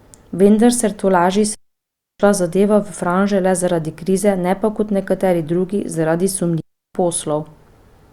Vendar se tolaži s šla zadeva v franže le zaradi krize, ne pa, kot nekateri drugi, zaradi sumljivih poslov.